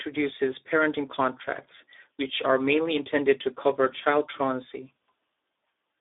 introduces 'parenting contracts', which are mainly intended to cover child truancy.